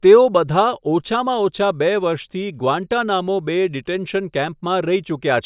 તેઓ બધા ઓછામાં ઓછા બે વર્ષથી ગ્વાન્ટાનામો બે ડિટેન્શન કેમ્પમાં રહી ચૂક્યા